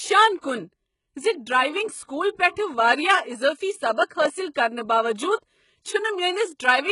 پریشان کن ز ڈرائیونگ سکول پیٹھٕ واریاہ اضٲفی سبق حٲصل کرنہٕ باووٚجوٗد چھ نہٕ میٲنِس ڈرٛایونگ